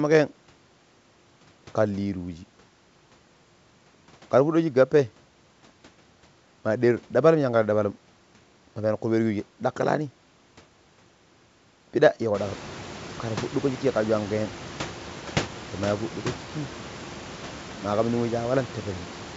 keen kan, li ti wuji. Kar fuddo shik gabpa ma dero dabal shankar dabalma, ma peno ku pira sosai dakkuilani, pida yiko daakam kar fudo shikki ka swan keen, ka ma fuddokko shikki ma kamnin we shi a wallam ta peramo ti shikki